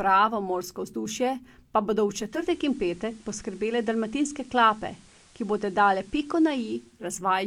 pravo morsko vzdušje pa bodo v četrtek in petek poskrbele dalmatinske klape, ki bodo dale piko na i razvajanju